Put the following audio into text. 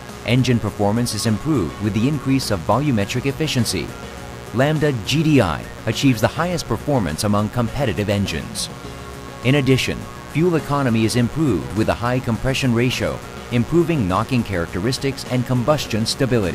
Engine performance is improved with the increase of volumetric efficiency. Lambda GDI achieves the highest performance among competitive engines. In addition, Fuel economy is improved with a high compression ratio, improving knocking characteristics and combustion stability.